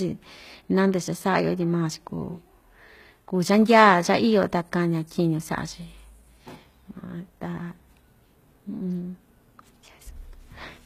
nandɨ'ɨ cha‑sa'a‑yo tyi maa‑chi kuu kuu cha‑ndyaa cha‑iyo ta kaña tyiñu sa'a‑chi ta.